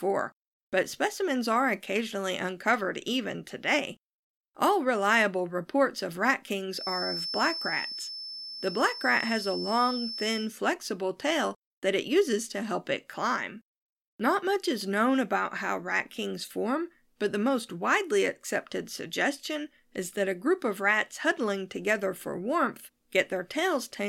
but specimens are occasionally uncovered even today. All reliable reports of rat kings are of black rats. The black rat has a long, thin, flexible tail that it uses to help it climb. Not much is known about how rat kings form, but the most widely accepted suggestion is that a group of rats huddling together for warmth get their tails